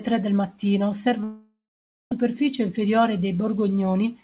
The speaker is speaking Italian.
tre del mattino osservai superficie inferiore dei borgognoni